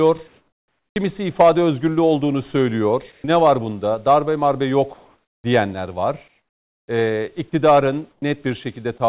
Kimisi ifade özgürlüğü olduğunu söylüyor. Ne var bunda? Darbe marbe yok diyenler var. Ee, iktidarın net bir şekilde